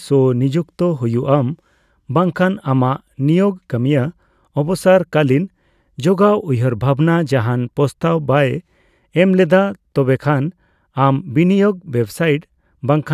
ᱥᱚᱼᱱᱤᱡᱩᱠᱛᱚ ᱦᱩᱭᱩᱜᱼᱟᱢ ᱵᱟᱝ ᱠᱷᱟᱱ ᱟᱢᱟᱜ ᱱᱤᱭᱳᱜ ᱠᱟᱹᱢᱤᱭᱟᱹ ᱚᱵᱚᱥᱚᱨ ᱠᱟᱹᱞᱤᱱ ᱡᱳᱜᱟᱣ ᱩᱭᱦᱟᱹᱨᱵᱷᱟᱵᱱᱟ ᱡᱟᱦᱟᱸᱱ ᱯᱚᱥᱛᱟᱵ ᱵᱟᱭ ᱮᱢᱞᱮᱫᱟ, ᱛᱚᱵᱮ ᱠᱷᱟᱱ ᱟᱢ ᱵᱤᱱᱤᱭᱳᱜ ᱳᱭᱮᱵᱥᱟᱭᱤᱴ ᱵᱟᱝᱠᱷᱟᱱ